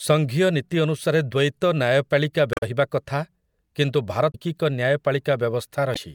ସଂଘୀୟ ନୀତି ଅନୁସାରେ ଦ୍ୱୈତ ନ୍ୟାୟପାଳିକା ରହିବା କଥା କିନ୍ତୁ ଭାରତରେ ଐକିକ ନ୍ୟାୟପାଳିକା ବ୍ୟବସ୍ଥା ।